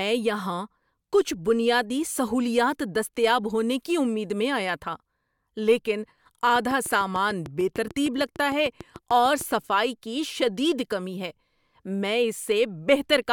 یہاں کچھ بنیادی سہولیات دستیاب ہونے کی امید میں آیا تھا، لیکن آدھا سامان بے ترتیب لگتا ہے، اور صفائی کی شدید کمی ہے۔ میں اس سے بہتر کا